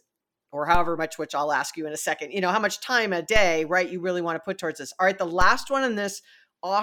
or however much, which I'll ask you in a second, you know, how much time a day, right, you really want to put towards this. All right, the last one in this